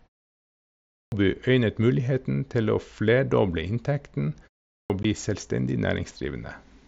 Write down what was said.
Aaby øynet muligheten til å flerdoble inntekten å bli selvstendig næringsdrivende.